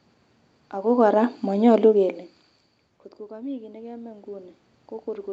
ako kora monyolu kele kot ko komii kit nekeome nguni ko kor ngoimeni